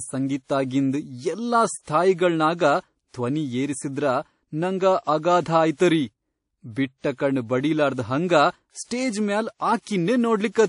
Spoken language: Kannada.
ಸಂಗೀತ್ದಾಗಿಂದ್ ಎಲ್ಲಾ ಸ್ಥಾಯಿಗಳ್ನಾಗ ಧ್ವನಿ ಏರಸಿದ್ರ ನಂಗ ಅಗಾಧ ಆಯ್ತರಿ, ಬಿಟ್ಟಕಣ್ ಬಡಿಲಾರ್ದ್ ಹಂಗ ಸ್ಟೇಜ್ ಮ್ಯಾಲ್ ಅಕೀನ್ನೇ ನೋಡ್ಲಿಕತ್ತಿದ್ದೆ.